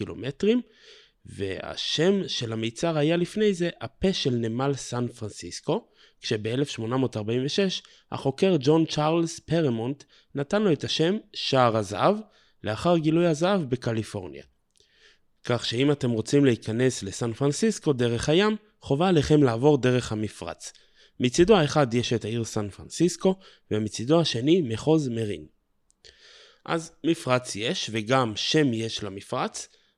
קילומטרים, והשם של המיצר היה לפני זה הפה של נמל סן פרנסיסקו, כשב-1846 החוקר ג'ון צ'ארלס פרמונט נתן לו את השם שער הזהב, לאחר גילוי הזהב בקליפורניה. כך שאם אתם רוצים להיכנס לסן פרנסיסקו דרך הים, חובה עליכם לעבור דרך המפרץ, מצידו האחד יש את העיר סן פרנסיסקו, ומצידו השני מחוז מרין. אז מפרץ יש, וגם שם יש למפרץ,